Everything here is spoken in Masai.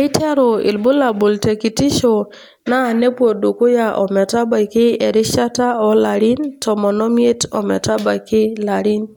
Keiteru ibulabul tekitisho naa nepwodukuya ometabaki erishata olarin tomon omiet ometabaiki larin